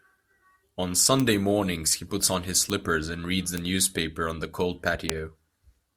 On Sunday mornings, he puts on his slippers and reads the newspaper on the cold patio.